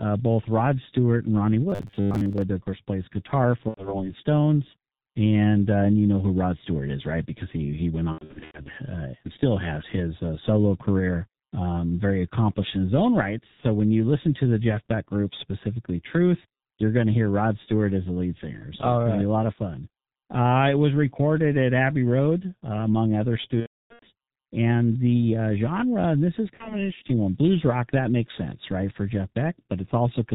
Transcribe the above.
uh, both Rod Stewart and Ronnie Wood. So Ronnie Wood, of course, plays guitar for Stones, and uh, and you know who Rod Stewart is, right? Because he he went on and had uh, and still has his uh, solo career, um, very accomplished in his own rights. So when you listen to the Jeff Beck group, specifically Truth, you're going to hear Rod Stewart as the lead singer. So All it's right. going to be a lot of fun. Uh, it was recorded at Abbey Road, uh, among other studios. And the uh, genre, and this is kind interesting one blues rock, that makes sense, right, for Jeff Beck, but it's also